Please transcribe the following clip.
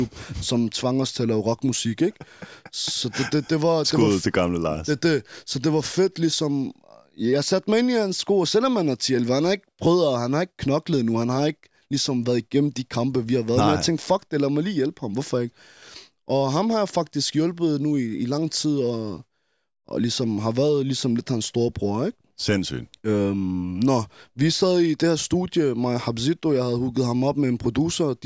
som tvang os til at lave rockmusik, ikke? Så det, det, det var... Skud det var, til gamle Lars. Det, det, så det var fedt ligesom... Jeg satte mig ind i hans sko, og selvom han er 10 han har ikke prøvet, og han har ikke knoklet nu, han har ikke ligesom været igennem de kampe, vi har været Nej. med. Jeg tænkte, fuck det, lad mig lige hjælpe ham, hvorfor ikke? Og ham har jeg faktisk hjulpet nu i, i lang tid, og og ligesom har været ligesom lidt hans storebror, ikke? Sindssygt. Øhm, nå, vi sad i det her studie, mig Habzito, jeg havde hugget ham op med en producer, de